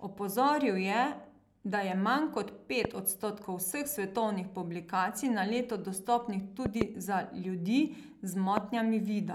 Opozoril je, da je manj kot pet odstotkov vseh svetovnih publikacij na leto dostopnih tudi za ljudi z motnjami vida.